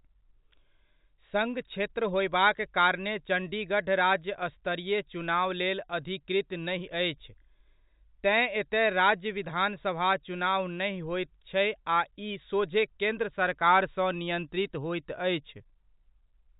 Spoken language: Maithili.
सङ्घ क्षेत्र होयबाक कारणेँ चण्डीगढ़ राज्य स्तरीय चुनाव लेल अधिकृत नहि अछि। तेँ एतय राज्य विधानसभा चुनाव नहि होइत छै आ ई सोझे केन्द्र सरकारसँ नियन्त्रित होइत अछि।